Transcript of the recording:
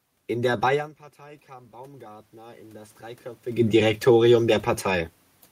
In der Bayernpartei kam Baumgartner in das dreiköpfige Direktorium der Partei.